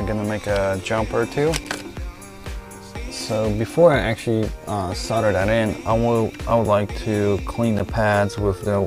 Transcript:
gonna make a jumper too. So before I actually uh, solder that in, I, will, I would like to clean the pads with the